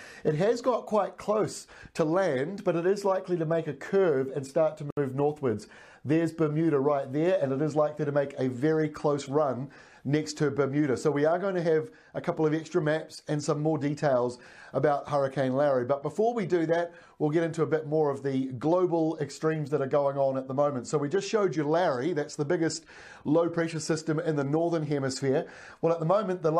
It has got quite close to land, but it is likely to make a curve and start to move northwards. There's Bermuda right there, and it is likely to make a very close run next to Bermuda. So we are going to have a couple of extra maps and some more details about Hurricane Larry. But before we do that, we'll get into a bit more of the global extremes that are going on at the moment. So we just showed you Larry, that's the biggest low pressure system in the northern hemisphere. Well, at the moment, the